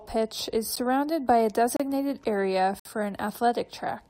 pitch is surrounded by a designated area for an athletic track.